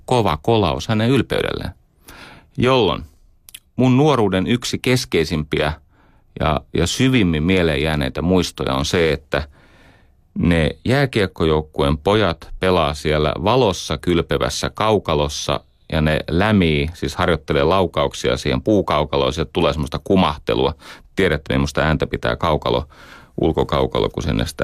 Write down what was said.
kova kolaus hänen ylpeydelleen. Jolloin mun nuoruuden yksi keskeisimpiä ja, ja syvimmin mieleen jääneitä muistoja on se, että ne jääkiekkojoukkueen pojat pelaa siellä valossa kylpevässä kaukalossa ja ne lämii, siis harjoittelee laukauksia siihen puukaukaloon, sieltä tulee semmoista kumahtelua. Tiedätte, musta ääntä pitää kaukalo, ulkokaukalo, kun sinne sitä